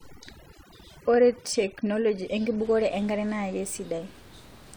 Ore teknoji enkibukore enkare na kisidaii